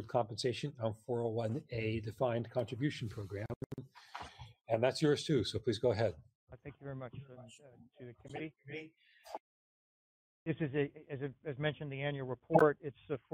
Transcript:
compensation and 401A defined contribution program. And that's yours too, so please go ahead. Uh, thank you very much uh, to the committee. This is, a, as, a, as mentioned, the annual report. It's